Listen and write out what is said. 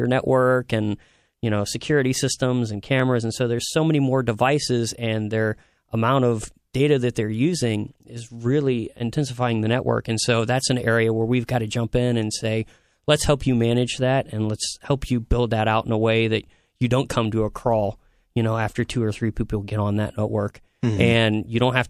your network and you know, security systems and cameras. And so there's so many more devices and their amount of data that they're using is really intensifying the network. And so that's an area where we've got to jump in and say, let's help you manage that and let's help you build that out in a way that you don't come to a crawl, you know, after two or three people get on that network. Mm-hmm. And you don't have